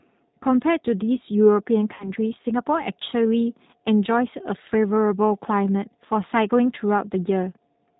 compared to these European countries Singapore actually enjoys a favourable climate for cycling throughout the year